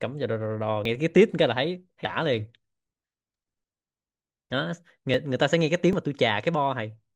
cắm vào đo, đo, đo, đo. nghe cái tít cái là thấy thấy đã liền đó người, người ta sẽ nghe cái tiếng mà tôi chà cái bo này